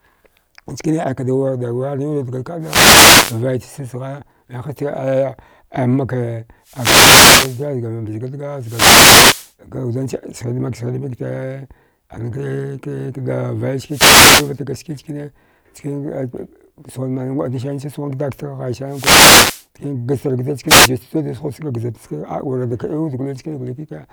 aikda wayarnin wirwud dole kada vaita stada sghaya niwa hasta aya ay makai da sangwil sana zgaga mthida thga zgaga ga wudance sghidmik maksghid mikte anake ke kda vaiskiche manivat ga ski chkane sghuwada manwe ngəu nasanichi sghut ka dagtigh ghaisanin nkwa gajtar gja njkane jist jushusaga gjata chkane a. a wurada kəiwud gole chkani gole kike